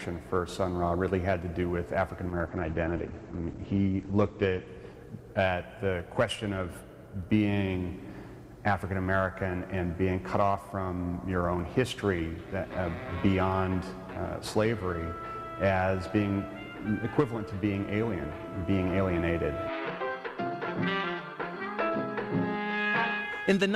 for Sun Ra really had to do with African American identity. I mean, he looked at, at the question of being African American and being cut off from your own history that, uh, beyond uh, slavery as being equivalent to being alien, being alienated. In the